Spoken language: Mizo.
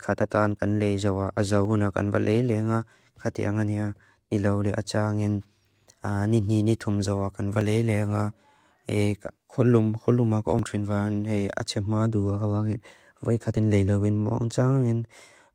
kátá tán kan léi záu a záu ángá kan valéi léi ángá kátí ángán hé niláu léi atá ángén ní hí nítóm záu ákán valéi léi ángá hé kóllumá kóllumá kóom txú inván hé atxé maadú ángá vé kátín léi léi vén mó ángá atá ángén